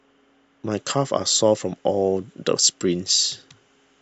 my calves are sore from all the sprints